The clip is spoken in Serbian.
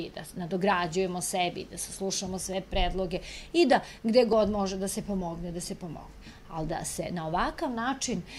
i da nadograđujemo sebi, da saslušamo sve predloge i da gde god može da se pomogne, da se pomogne. Ali da se na ovakav način